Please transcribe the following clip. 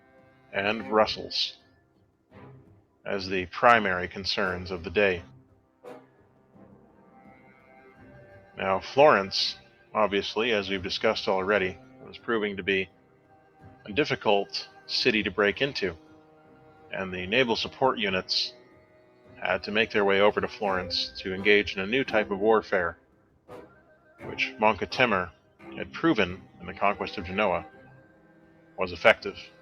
and Brussels as the primary concerns of the day. Now, Florence, obviously, as we've discussed already, was proving to be a difficult city to break into and the naval support units had to make their way over to Florence to engage in a new type of warfare, which Mongke Temur had proven in the conquest of Genoa was effective,